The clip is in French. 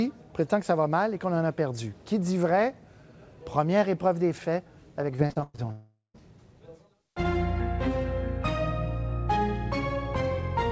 prétend que ça va mal et qu'on en a perdu. Qui dit vrai? Première épreuve des faits avec Vincent Maisonneuve.